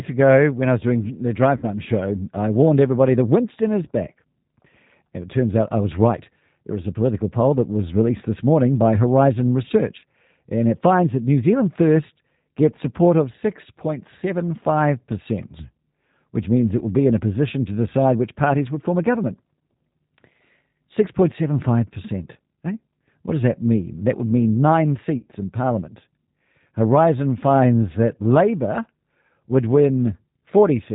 weeks ago, when I was doing the drive time show, I warned everybody that Winston is back. And it turns out I was right. There is a political poll that was released this morning by Horizon Research, and it finds that New Zealand First gets support of 6.75%, which means it would be in a position to decide which parties would form a government. 6.75%. Eh? What does that mean? That would mean nine seats in Parliament. Horizon finds that Labour would win 40